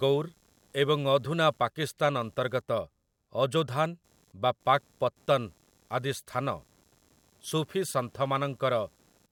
ନାଗୌର୍ ଏବଂ ଅଧୁନା ପାକିସ୍ତାନ ଅନ୍ତର୍ଗତ ଅଯୋଧାନ୍ ବା ପାକ୍‌ପତ୍ତନ୍ ଆଦି ସ୍ଥାନ ସୁଫିସନ୍ଥମାନଙ୍କର